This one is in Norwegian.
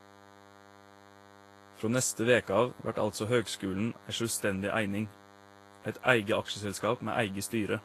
Frå neste veke av vert altså høgskulen ei sjølvstendig eining, eit eige aksjeselskap med eige styre.